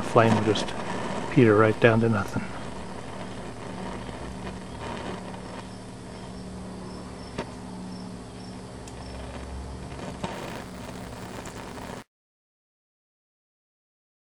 flame will just peter right down to nothing.